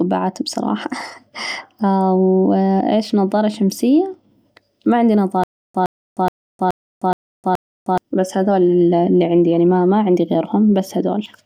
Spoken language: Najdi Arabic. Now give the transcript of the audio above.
قبعات بصراحة، وإيش؟ نظارة شمسية ما عندي نظارة بس هذول اللي عندي، يعني ما ما عندي غيرهم، بس هذول.